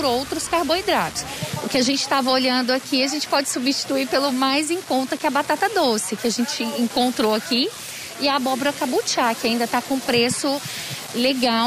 outros carboidratos. O que a gente estava olhando aqui, a gente pode substituir pelo mais em conta, que é a batata doce, que a gente encontrou aqui, e a abóbora cabuchá, que ainda está com preço legal.